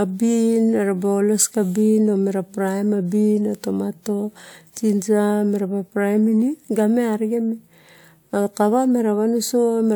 bin eraba olos kabin me raba praem a bin a tomato ginger meraba praem minin game arixen me. O kawa mero van uso